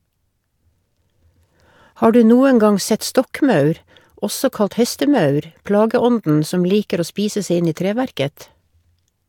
Har du noen gang sett stokkmaur, også kalt hestemaur, plageånden som liker å spise seg inn i treverket?